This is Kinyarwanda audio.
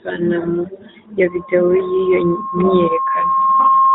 amasanamu ya video y'iyo myiyerekano.